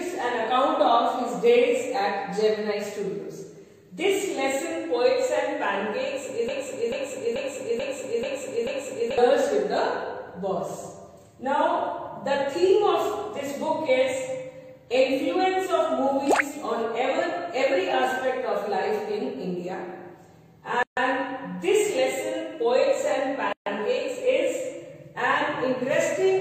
an account of his days at Gemini Studios. This lesson, Poets and Pancakes, is Years with the Boss. Now, the theme of this book is